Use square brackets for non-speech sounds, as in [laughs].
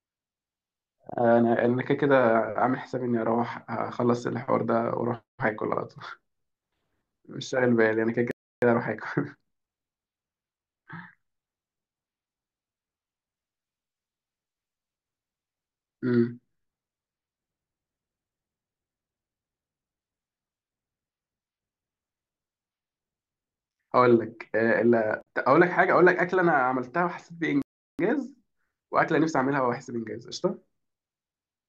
آه، أنا أنا كده كده عامل حسابي إني أروح أخلص الحوار ده وأروح آكل على طول [laughs] مش شاغل بالي أنا كده كده أروح آكل أمم. أقول لك آه، إلا أقول لك حاجة أقول لك أكلة أنا عملتها وحسيت بإنجاز وأكلة نفسي أعملها وأحس بإنجاز قشطة